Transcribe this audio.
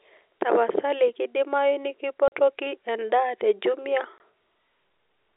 tapasali kidimayu nikipotoki edaaa te jumia